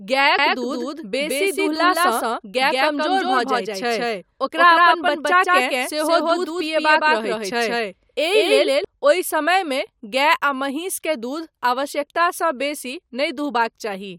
गायक दूध बेसी दुहलासँ गाय कमजोर भऽ जाइत छै, ओकरा अपन बच्चाकेँ सेहो दूध पियबाक रहैत छै, एहिलेल ओहि समयमे गाय आ महिष के दूध आवश्यकतासँ बेसी नहि दुहबाक चाही।